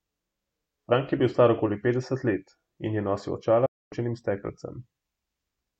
Frank je bil star okoli petdeset let in je nosil očala počenim stekelcem.